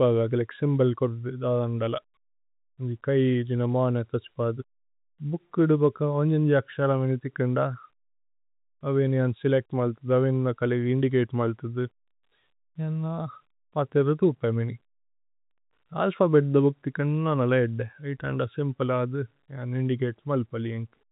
വേഗലിക് symbol കോര്വ്ദ। ദദന് ദല കൈ ജിന മനേ തോച്പ അദു ഭുക്കു ദു ബുക്ക। അക്സല മിനി തിക്കന്ദ അവേന് ജന സേലേക്ത് മല്തുദു। അവേന് ജന കലേഗ ഇന്ദിക്ēത് മല്തുദു ജന പതേര്ര। തുപ്ē മിനി അല്ഫബേത്ദ ബുക്ത തിക്കന്ദ നനല ഏദ്ദേ। ഐതന്ദ സിമ്പല അദു ജന ഇന്ദിക്ēത് മല്പലി ജേന്ഗ്।